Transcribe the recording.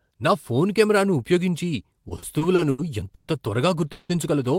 నా ఫోన్ కెమెరాను ఉపయోగించి వస్తువులను ఎంత త్వరగా గుర్తించగలదో